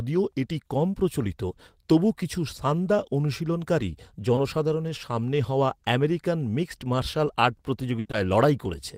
যদিও এটি কম প্রচলিত, তবু কিছু সান্দা অনুশীলনকারী জনসাধারণের সামনে হওয়া আমেরিকান মিক্সড মার্শাল আর্ট প্রতিযোগিতায় লড়াই করেছে।